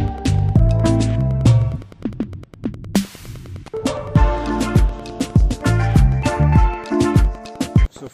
सो so